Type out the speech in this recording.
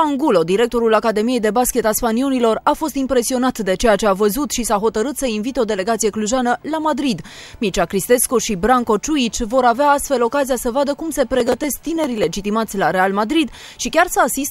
Angulo, directorul Academiei de Basket a Spaniolilor, a fost impresionat de ceea ce a văzut și s-a hotărât să invite o delegație clujană la Madrid. Micea Cristescu și Branco Ciuici vor avea astfel ocazia să vadă cum se pregătesc tinerii legitimați la Real Madrid și chiar să asiste